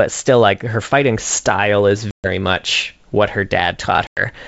but still like her fighting style is very much what her dad taught her.